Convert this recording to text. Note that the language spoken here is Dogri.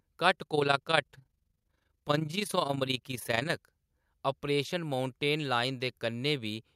घट्ट कोला घट्ट पंजी सौ अमरीकी सैनक ऑपरेशन माउंटेन लायन दे कन्नै बी